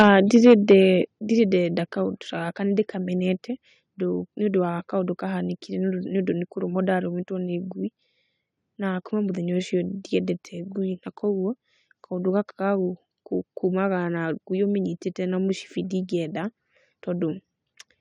Ndirĩ ndenda kaũndũ ta gaka nĩ ndĩkamenete, nĩ ũndũ wa kaũndũ kahanĩkire nĩ ũndũ nĩ kũrũmwo ndarũmĩtwo nĩ ngui, na kuma muthenya ũcio ndiendete ngui, na kuũguo kaũndũ gaka ga kumagara na ngui ũmĩnyitĩte na mũcibi ndingĩenda, tondũ